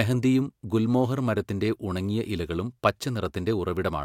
മെഹന്ദിയും ഗുൽമോഹർ മരത്തിന്റെ ഉണങ്ങിയ ഇലകളും പച്ച നിറത്തിന്റെ ഉറവിടമാണ്.